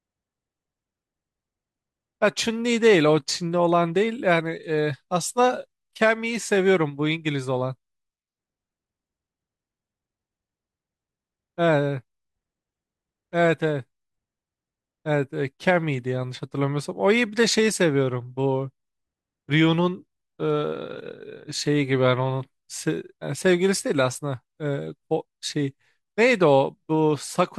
ya Chun-Li değil o Çinli olan değil yani e, aslında Cammy'yi seviyorum bu İngiliz olan. Evet evet evet, evet, e, Cammy'ydi yanlış hatırlamıyorsam. O iyi bir de şeyi seviyorum bu. Ryu'nun eee, şeyi gibi yani onun se- yani sevgilisi değil aslında Eee, o şey neydi o bu Sakura